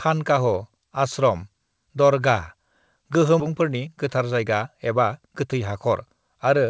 खानकाहों (आश्रम), दरगाह (गोहोम सुबुंफोरनि गोथार जायगा एबा गोथै हाखर) आरो